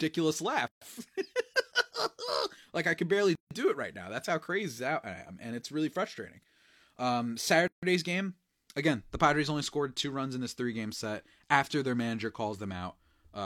ridiculous laugh. like I can barely do it right now. That's how crazy out I am, and it's really frustrating. Um, Saturday's game again. The Padres only scored two runs in this three-game set after their manager calls them out. Uh,